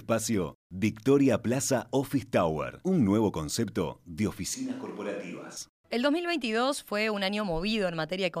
espacio Victoria Plaza Office Tower, un nuevo concepto de oficinas corporativas. El 2022 fue un año movido en materia